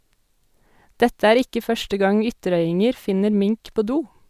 Dette er ikke første gang ytterøyinger finner mink på do.